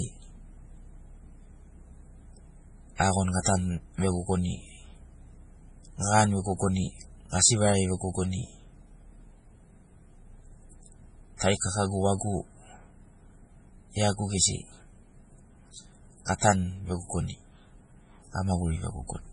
aiagon ga tanu vegogoni ga gani vegogoni ga sivarai vegogoni tarikakagu wuagu iagu gesi ga tanu vegogoni ga maguri vegogon